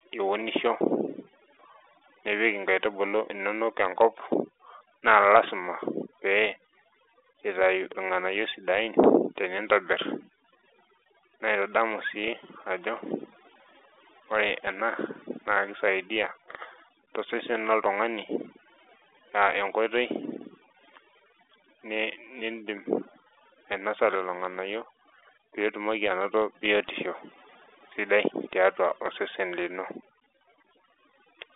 iunisho nipik inkaitubulu inonok enkop naa lasima pee itayu irng'anayio sidain tenintobirr naitadamu sii ajo ore ena naa kisaidia tosesen loltung'ani uh enkoitoi ne nindim ainosa lelo ng'anayio pitumoki anoto biotisho sidai tiatua osesen lino.